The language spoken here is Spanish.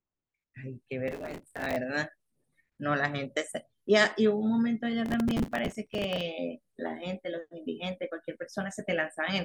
Ay, qué vergüenza, ¿verdad? No, la gente se... Y, a- y hubo un momento allá también parece que la gente, los indigentes, cualquier persona se te lanzaba en el